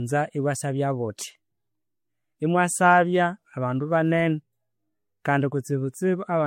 ibwa syabya butya, imwasyabyya abandu banene kandi kutsibutsibu abana